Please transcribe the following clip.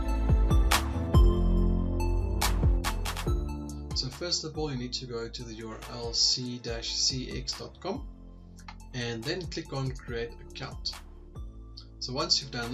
So first of all you need to go to the URL c-cex.com and then click on create account. So once you've done